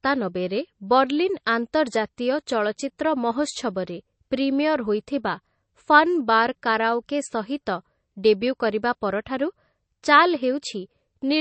ସତାନବେରେ Berlin ଆନ୍ତର୍ଜାତୀୟ ଚଳଚ୍ଚିତ୍ର ମହୋତ୍ସବରେ ପ୍ରିମିୟର ହୋଇଥିବା 'ଫନ୍ ବାର୍ କାରାଓକେ' ସହିତ ଡେବ୍ୟୁ କରିବା ପରଠାରୁ ଚାଲ୍ ହେଉଛି